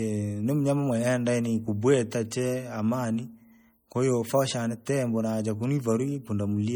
aisee nimnyama mwe enda ni ikubwita chee amani, kwahiyo fausha na tembo naja kunivali pundamilia